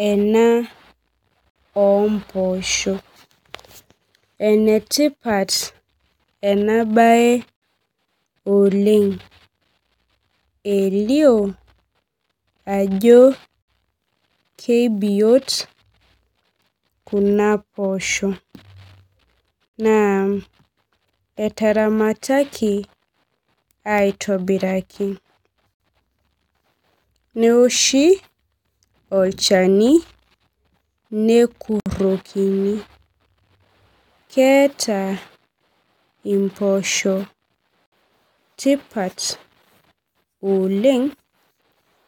ena ompoosho enetipat ena baye oleng elio ajo keibiot kuna poosho naa eteramataki aitobiraki neoshi olchani nekurrokini keeta impoosho tipat oleng